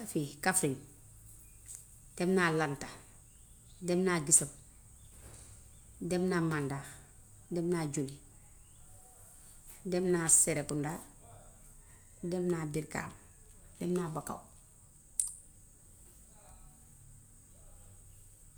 fii kafrindem naa lanta, dem naa disëp, dem naa màndax, dem naa juli, dem naa sirekundaa, dem naa birkaam, dem naa bakaw.